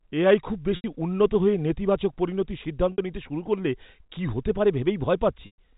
AI খুব বেশি উন্নত হয়ে নেতিবাচক পরিণতির সিদ্ধান্ত নিতে শুরু করলে কি হতে পারে ভেবেই ভয় পাচ্ছি।